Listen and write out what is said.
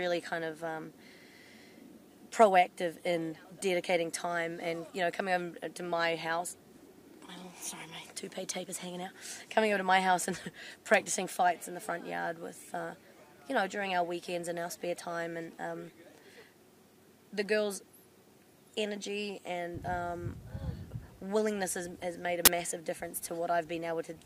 really kind of um, proactive in dedicating time and, you know, coming over to my house. Oh, sorry, my toupee tape is hanging out. Coming over to my house and practicing fights in the front yard with, uh, you know, during our weekends and our spare time. And um, the girls' energy and um, willingness has, has made a massive difference to what I've been able to